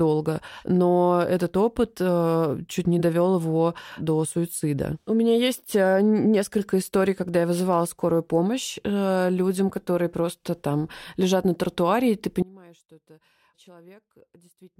ненадолго, но этот опыт э, чуть не довел его до суицида. У меня есть э, несколько историй, когда я вызывала скорую помощь людям, которые просто там лежат на тротуаре, и ты понимаешь,